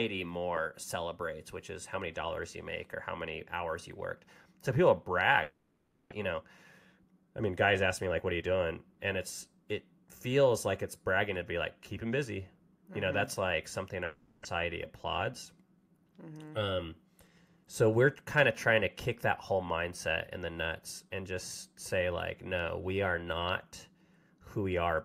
more celebrates, which is how many dollars you make or how many hours you worked. So people brag you know, I mean, guys ask me like, "What are you doing?" and it's feels like it's bragging to be like keep him busy mm-hmm. you know mm-hmm. that's like something society applauds mm-hmm. um so we're kind of trying to kick that whole mindset in the nuts and just say like no we are not who we are